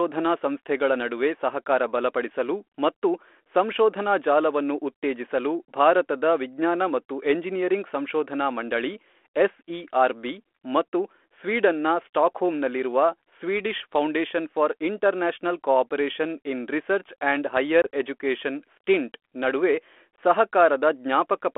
ಸಂಶೋಧನಾ ಸಂಸ್ಥೆಗಳ ನಡುವೆ ಸಹಕಾರ ಬಲಪಡಿಸಲು ಮತ್ತು ಸಂಶೋಧನಾ ಜಾಲವನ್ನು ಉತ್ತೇಜಿಸಲು ಭಾರತದ ವಿಜ್ಞಾನ ಮತ್ತು ಎಂಜಿನಿಯರಿಂಗ್ ಸಂಶೋಧನಾ ಮಂಡಳಿ ಎಸ್ಇಆರ್ ಬಿ ಮತ್ತು ಸ್ವೀಡನ್ ನ ಸ್ಟಾಕ್ಹೋಮ್ ನಲ್ಲಿರುವ Swedish foundation for international cooperation in research and higher education STINT ನಡುವೆ ಸಹಕಾರದ ಜ್ಞಾಪಕ